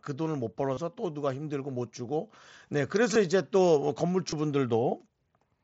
그 돈을 못 벌어서 또 누가 힘들고 못 주고 네 그래서 이제 또 건물주분들도